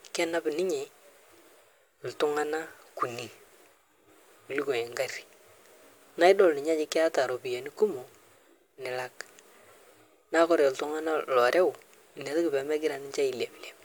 kenap ninye ilntunganak kunik alang engarii naa idol ninye ajoo keeta iropiyiani kumok nilak neeku oree ilntunganak looreu ina peyiee milepilep